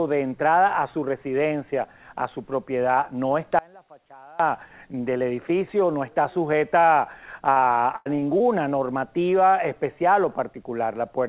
de entrada a su residencia a su propiedad, no está en la fachada del edificio, no está sujeta a, ninguna normativa especial o particular. La